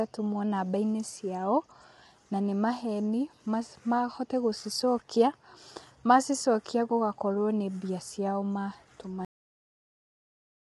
ciatũmwo nambainĩ ciao na nĩ maheni mahote gũcicokia, macicokia gũgakorwo nĩ mbia ciao matũmanĩra